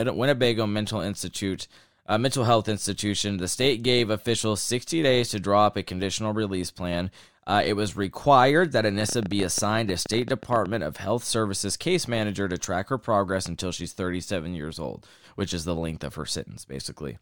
Mid- Winnebago Mental Institute a mental health institution, the state gave officials 60 days to draw up a conditional release plan. Uh, it was required that Anissa be assigned a State Department of Health Services case manager to track her progress until she's 37 years old, which is the length of her sentence, basically.